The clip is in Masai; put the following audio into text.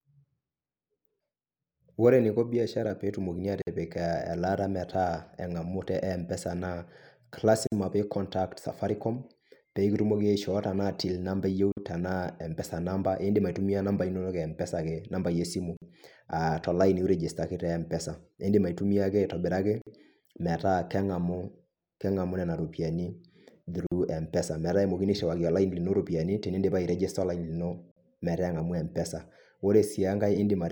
Ore eniko biashara peetumokini atipik eh eelata metaa engamu tempesa naa, lasima pee I contact safaricom, pee kitumoki aishoo tenaa till number eyieu tenaa empesa namba idim aitumia nambai inonok empesa ake. Nambai esimu ah to laini oirigistaki tempesa. Naa idim aitumia ake aitobiraki metaa kengamu nena ropiyani through mpesa metaa kemokini airiwaki olaini lino iropiyani tenidipa airigista olaini lino metaa engamu empesa. Ore si enkae idim